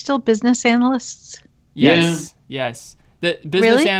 still business analysts? Yes, yeah. yes. The business really?